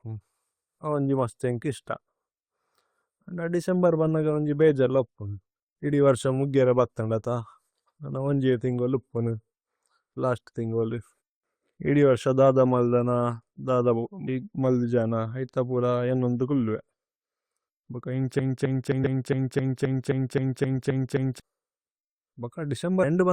ഓ വേന്ജി മസ്തി ഏന്കി ഇസ്ത ദേചേമ്ബേര് ബന്നേഗ। വേന്ജി ബേജേര് ലപ്പുന് ഇദി വര്സ മുഗ്ഗേരേ। ബത്തന് ദത്ത ഓനേജേ തേന്ഗോല് ഉപ്പുനു ലസ്ത്। തേന്ഗോലു ഇദി വര്സ ദദ മല്ദന ദദ। മല്ദിജന ഐഥ പുര ഏന്നുന്ദു കുല്ലുവേ। ഭക്ക ഇന്ഛനേ ഭക്ക। ദേചേമ്ബേര് ഏന്ദു